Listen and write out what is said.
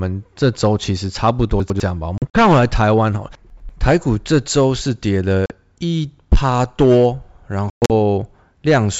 们这周其实差不多就这样吧。我们看回来台湾哈，台股这周是跌了一趴多，然后。量